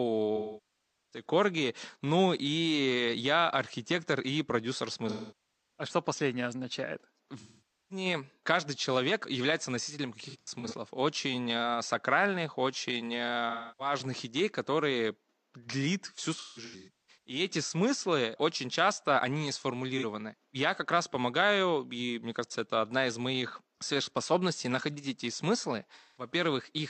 шоу «Корги», ну и я архитектор и продюсер смыслов. А что последнее означает? в жизни каждый человек является носителем каких-то смыслов, очень э, сакральных, очень э, важных идей, которые длит всю свою жизнь. И эти смыслы очень часто, они не сформулированы. Я как раз помогаю, и мне кажется, это одна из моих сверхспособностей находить эти смыслы, во-первых, их